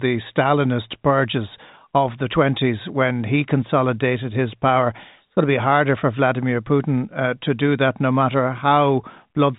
the Stalinist purges of the 20s when he consolidated his power. It's going to be harder for Vladimir Putin uh, to do that, no matter how